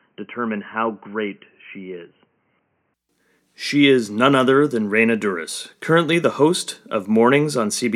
determine how great she is. She is none other than Raina Douris, currently the host of Mornings on CBC